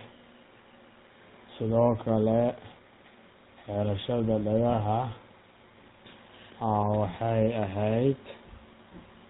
Sidoo kale, xirashada dhagaha waxay ahayd